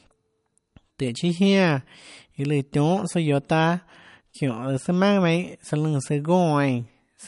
tùhå chiâ jiánã iã lùã tionhâ søã guioå taâ çiónhå sùà maønà meinhâ søã lùnã gónã eínã søã